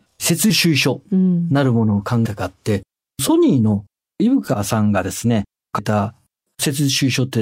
設収書なるものを考たかって、うん、ソニーのイブカさんがですね、た設立収書って